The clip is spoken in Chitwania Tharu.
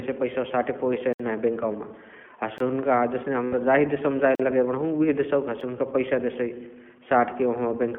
हसे पैसावा साटे पवेसइ नाही बेङ्कावमा । हसे हुन्क हमरा जाही देसौमा जाए लगइ बणहु उहे देसौक हसे पैसा देसइ साटके ओहवा